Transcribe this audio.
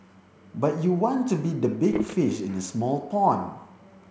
but you want to be the big fish in a small pond